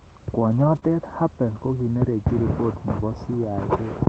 Kwonyotom Habel kokinerekchi ripot nepo CI A